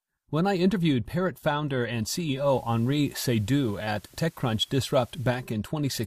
When I interviewed Parrot founder and CEO Henri Seydoux at TechCrunch Disrupt back in 2016,